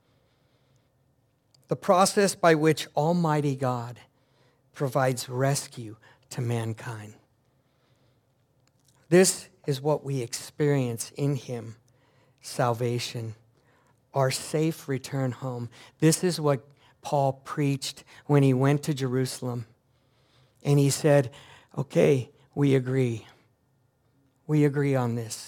the process by which Almighty God provides rescue to mankind. This is what we experience in Him salvation, our safe return home. This is what Paul preached when he went to Jerusalem. And he said, Okay, we agree. We agree on this.